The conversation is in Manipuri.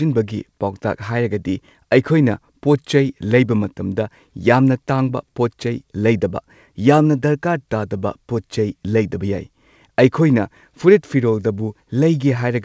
ꯇꯨꯡꯖꯟꯕꯒꯤ ꯄꯥꯎꯇꯥꯛ ꯍꯥꯏꯔꯒꯗꯤ ꯑꯩꯈꯣꯏꯅ ꯄꯣꯠꯆꯩ ꯂꯩꯕ ꯃꯇꯝꯗ ꯌꯥꯝꯅ ꯇꯥꯡꯕ ꯄꯣꯠꯆꯩ ꯂꯩꯗꯕ ꯌꯥꯝꯅ ꯗꯔꯀꯥꯔ ꯇꯥꯗꯕ ꯄꯣꯠꯆꯩ ꯂꯩꯗꯕ ꯌꯥꯏ꯫ ꯑꯩꯈꯣꯏꯅ ꯐꯨꯔꯤꯠ ꯐꯤꯔꯣꯜꯗꯕꯨ ꯂꯩꯒꯦ